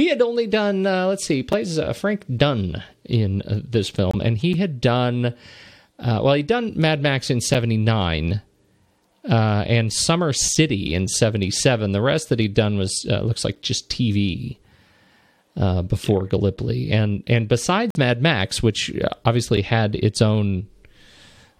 he had only done. Uh, let's see, he plays uh, Frank Dunne in uh, this film, and he had done uh, well, he'd done Mad Max in '79. Uh, and Summer City in '77. The rest that he'd done was looks like just TV. Uh, before Gallipoli, and and besides Mad Max, which obviously had its own